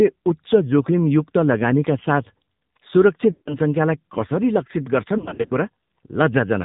उच्च जोखिमयुक्त लगानीका साथ सुरक्षित जनसङ्ख्यालाई कसरी लक्षित गर्छन् भन्ने कुरा लज्जाजनक